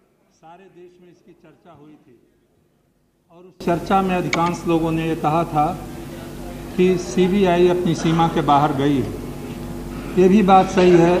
सारे देश में इसकी चर्चा हुई थी और उस चर्चा में अधिकांश लोगों ने यह कहा था कि सीबीआई अपनी सीमा के बाहर गई है ये भी बात सही है